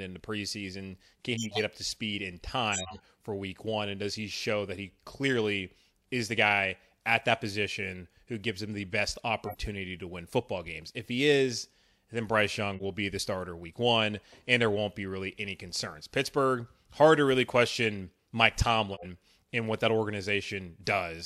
in the preseason, can he get up to speed in time for week one? And does he show that he clearly is the guy at that position who gives him the best opportunity to win football games? If he is, then Bryce Young will be the starter week one, and there won't be really any concerns. Pittsburgh, hard to really question Mike Tomlin and what that organization does